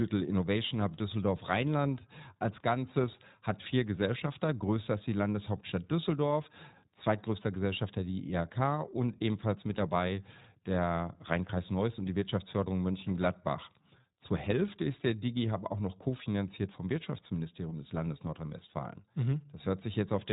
Digital Innovation Hub Düsseldorf Rheinland als Ganzes, hat vier Gesellschafter, größter ist die Landeshauptstadt Düsseldorf, zweitgrößter Gesellschafter die IHK und ebenfalls mit dabei der Rheinkreis Neuss und die Wirtschaftsförderung Mönchengladbach. Zur Hälfte ist der DigiHub auch noch kofinanziert vom Wirtschaftsministerium des Landes Nordrhein-Westfalen. Mhm. Das hört sich jetzt auf